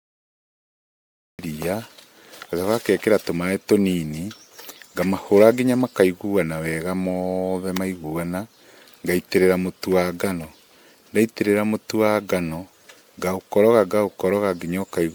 ngamatukania iria, ngacoka ngekĩra tũmaĩ tũnini, ngamahũra nginya makaiguana wega mothe, maiguana, ngaitĩrĩra mũtu wa ngano. Ndaitĩrĩra mũtu wa ngano, ngaũkoroga ngaũkoroga nginya